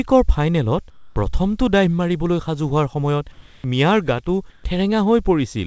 ফাইনেলত প্ৰথমটো ডাইভ মাৰিবলৈ সাজু হোৱাৰ সময়ত মিয়াৰ গাটো ঠেৰেঙা হৈ পৰিছিল